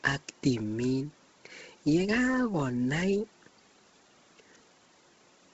ak timin, yekakonai